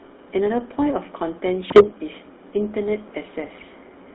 another point of contention is Internet access